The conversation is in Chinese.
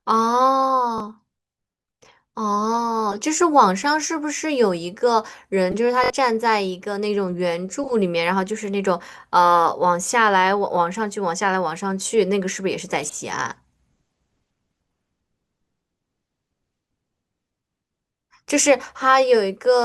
哦。哦，就是网上是不是有一个人，就是他站在一个那种圆柱里面，然后就是那种呃往下来，往往上去，往下来，往上去，那个是不是也是在西安？就是他有一个，